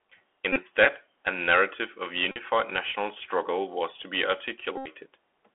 Instead a narrative of unified national struggle was to be articulated.